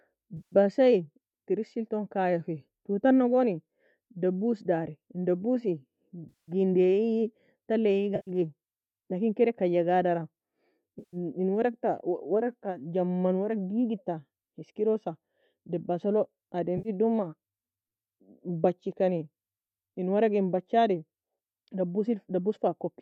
دباسة terise elton kaya fe toue tana goni دبوس daffi en دبوس e gendai talie ga algi, لكن kedka jagadra, en ورق ka jamen ورق deagid ta eskirousa دباسة log ademri douma bachi kani en ورق en bachadi دبوس fa koki